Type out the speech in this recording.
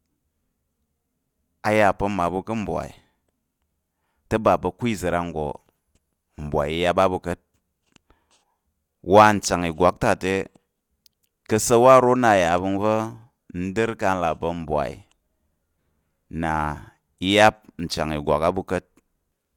a yà pa̱ mmaɓu ka̱ mbwai te ba pa̱ ko iza̱ ranggo te mbwai i yap á ɓu ka̱t, wa nchang ìgwak ta te, ka̱ asa̱l- wu aro nna yà ava̱ngva̱ n dər kang n là pa̱ mbwai na yap nchang ìgwak á ɓu ka̱t,